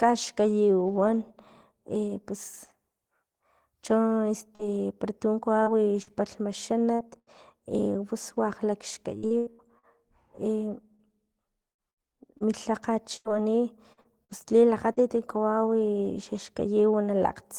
kax xkawiwi wan e pus cho este para tu kawaw xpalhma xanat e pus wakg lakxkayiw i mi lhakgat chi wani pus lilakgatit kawawi i xaxkayiw na lakgtsin.